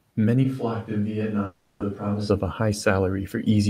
Many flock to Vietnam the promise of a high salary for easy